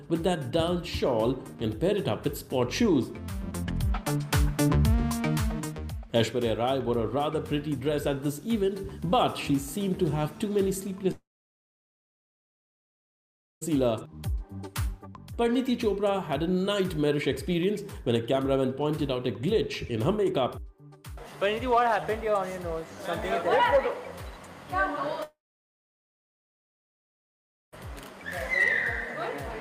with that dull shawl and pair it up with sport shoes. Aishwarya Rai wore a rather pretty dress at this event, but she seemed to have too many sleepless concealer. Parineeti Chopra had a nightmarish experience when a cameraman pointed out a glitch in her makeup. Parineeti, what happened here on your nose? Something is there.